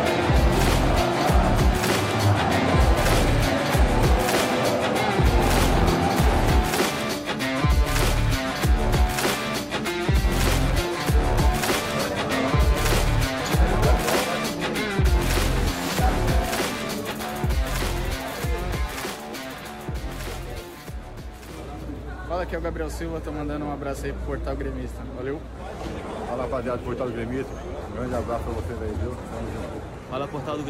Fala aqui é o Gabriel Silva, tô mandando um abraço aí pro Portal Gremista. Valeu. Fala rapaziada do Portal Gremista, um grande abraço pra vocês aí, viu? Tamo junto. Fala Portal do